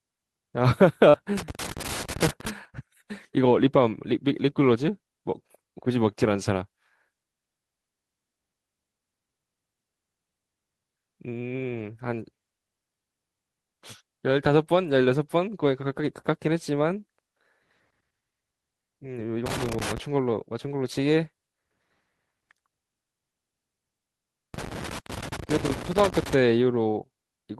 아, 이거 립밤, 립, 립- 립글로즈? 먹, 굳이 먹질 않잖아. 음, 한 15번, 16번? 거의 가깝, 가깝긴 했지만, 음, 이 정도 뭐 맞춘 걸로 맞춘 걸로 치게. 그래도 초등학교 때 이후로